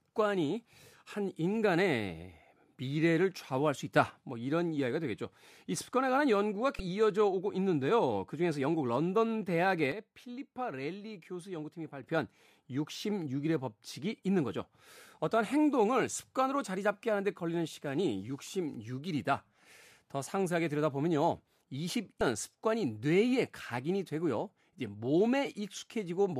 습관이 한 인간의 미래를 좌우할 수 있다. 뭐 이런 이야기가 되겠죠. 이 습관에 관한 연구가 이어져 오고 있는데요. 그중에서 영국 런던 대학의 필리파 랠리 교수 연구팀이 발표한 66일의 법칙이 있는 거죠. 어떠한 행동을 습관으로 자리 잡게 하는데 걸리는 시간이 66일이다. 더 상세하게 들여다보면요. 21일 정도면 습관이 뇌에 각인이 되고요. 이제 몸에 익숙해지고